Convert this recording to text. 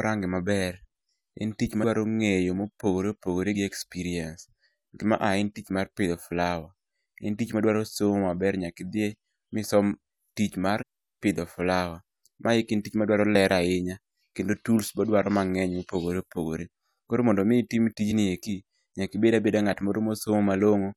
kwarange maber, en tich madwaro ng'eyo mopogore opogore gi experience. Nikech ma a en tich mar pidho flower. En tich madwaro somo maber nyaki idhie misom tich mar pidho flower. Maeki en tich madwaro ler ahinya, kendo tools bodwaro mang'eny mopogore opogore. Koro mondo omi itim tijni eki, nyaki ibed abeda ng'at moro mosomo malong'o,